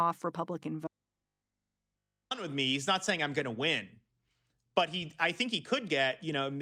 off Republican blunt with me. He's not saying I'm going to win but he I think he could get you know